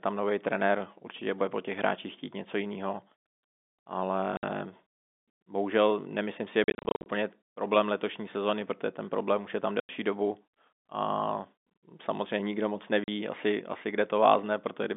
tam nový trenér, určitě bude po těch hráčích chtít něco jiného, ale bohužel nemyslím si, že by to byl úplně problém letošní sezony, protože ten problém už je tam delší dobu a samozřejmě nikdo moc neví, asi, asi kde to vázne, protože kdyby